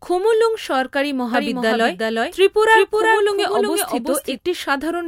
খুমুলুঙ সরকারি মহাবিদ্যালয় ত্রিপুরার খুমুলুঙয়ে অবস্থিত একটি সাধারণ